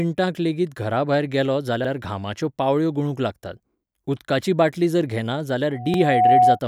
मिनटांक लेगीत घराभायर गेलों जाल्यार घामाच्यो पावळ्यो गळूंक लागतात. उदकाची बाटली जर घेना जाल्यार डिहायड्रट जाता